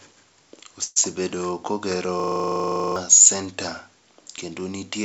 osebedo kogero centre kendo nitiere